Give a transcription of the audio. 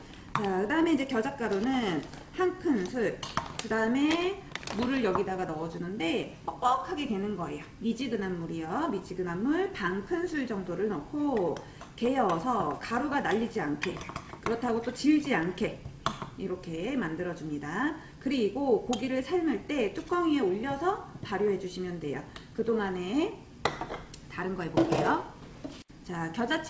자, 그 다음에 이제 겨자가루는 한 큰술, 그 다음에 물을 여기다가 넣어주는데 뻑뻑하게 되는 거예요. 미지근한 물이요. 미지근한 물 반 큰술 정도를 넣고 개어서 가루가 날리지 않게 그렇다고 또 질지 않게 이렇게 만들어줍니다. 그리고 고기를 삶을 때 뚜껑 위에 올려서 발효해 주시면 돼요. 그동안에 다른 거 해볼게요. 자, 겨자채